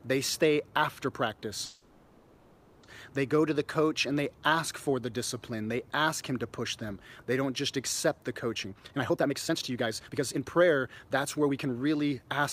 they stay after practice. They go to the coach and they ask for the discipline. They ask him to push them. They don't just accept the coaching. And I hope that makes sense to you guys because in prayer, that's where we can really ask